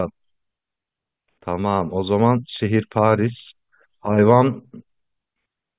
Tamam. O zaman şehir Paris. Hayvan